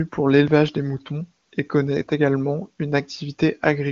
pour l'élevage des moutons et connait également une activité agricole.